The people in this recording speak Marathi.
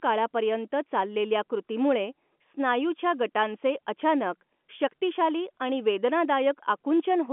दीर्घकाळापर्यंत चाललेल्या कृतीमुळे स्नायूच्या गटांचे अचानक, शक्तिशाली आणि वेदनादायक आकुंचन